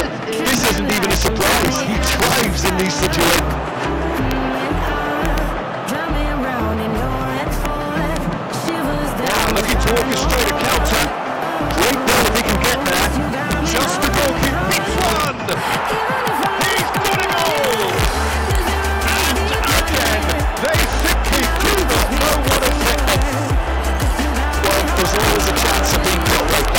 this isn't even a surprise. He thrives in these situations. Now looking to orchestrate a counter. Great ball if he can get there. Just the goalkeeper. Hits one! He's got a goal. And again, they simply do not know what has hit them. Well, there's always a chance of being caught like